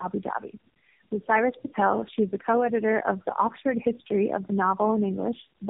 Abu Dhabi. With Cyrus Patell, she is the co editor of the Oxford History of the Novel in English,